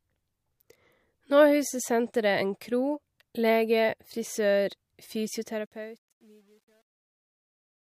Nå huser senteret en kro, lege, frisør, fysioterapeut, videokiosk, en pizzabaker